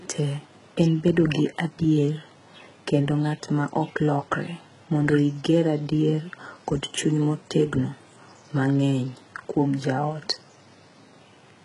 tee en bedo ja adier kendo nga’t ma ok lokre mondo iger adiera kod chung’ motegno mang’eny kuom joot.